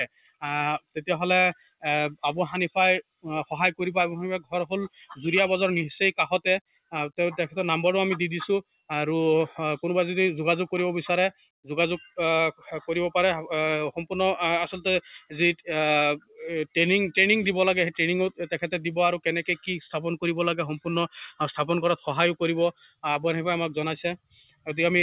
তেতিয়াহ'লে আবু হানিফাই সহায় কৰিব আবু হানিফাই ঘৰ হ'ল জুৰীয়া বজাৰ নিশ্চয় কাষতে তেওঁ তেখেতৰ নাম্বাৰো আমি দি দিছোঁ আৰু কোনোবাই যদি যোগাযোগ কৰিব বিচাৰে যোগাযোগ কৰিব পাৰে সম্পূৰ্ণ আচলতে যি ট্ৰেইনিং ট্ৰেইনিং দিব লাগে লাগে সেই ট্ৰেইনিঙো তেখেতে দিব আৰু কেনেকৈ কি স্থাপন কৰিব লাগে সম্পূৰ্ণ স্থাপন কৰাত সহায়ো কৰিব আহ্বান সেইবাবে আমাক জনাইছে গতিকে আমি